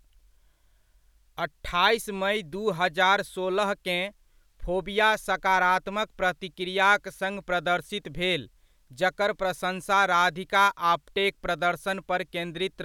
अट्ठाइस मइ दू हजार सोलहकेँ, फोबिया सकारात्मक प्रतिक्रियाक सङ्ग प्रदर्शित भेल जकर प्रशंसा राधिका आप्टेक प्रदर्शन पर केन्द्रित